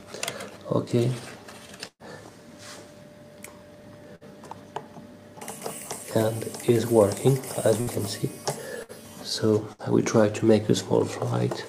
okay and is working as you can see so I will try to make a small flight